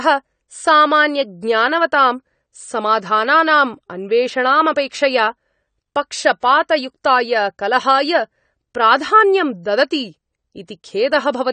सामान्यज्ञानवतां समाधानानाम् अन्वेषणापेक्षया पक्षपातयुक्ताय कलहाय प्राधान्यं ददति इति खेदः भवति।